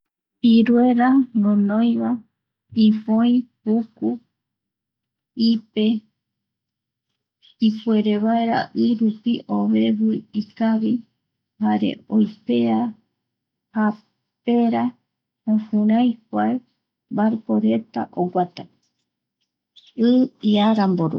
Iruera guinoiva ipoi puku, ipe, ipuerevaera i rupi ovevii ikavi jare oipea ja, pera jokurai kua barco reta oguata i iaramborupi.